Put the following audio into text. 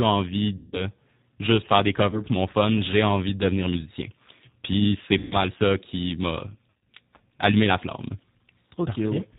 envie juste faire des covers pour mon fun, j'ai envie de devenir musicien. Puis c'est mal ça qui m'a allumé la flamme. Trop Parfait.